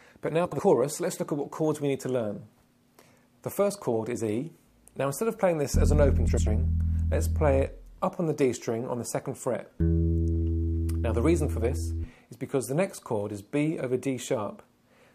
But now the chorus, let's look at what chords we need to learn. The first chord is E. Now instead of playing this as an open string, let's play it up on the D string on the second fret. Now the reason for this is because the next chord is B over D sharp.